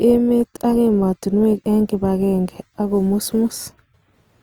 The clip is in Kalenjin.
emet ak emotunwek eng kibagenge, ak kemusmus .